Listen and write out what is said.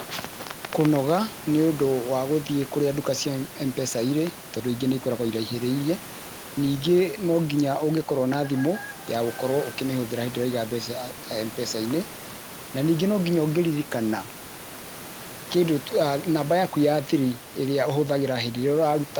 Kũnoga nĩ ũndũ wa gũthiĩ kũrĩa nduka cia Mpesa irĩ, tondũ ingĩ nĩikoragwo iraihĩrĩirie, ningĩ no nginya ũngĩ korwo na thimũ ya gũkorwo ũkũmĩhũthĩra hĩndĩ ĩrĩa ũraiga mbeca Mpesa -inĩ, na ningĩ no nginya ũngĩririkana, namba yaku ya thiri, ĩrĩa ũhũthagĩra hĩndĩ ĩrĩa ũraruta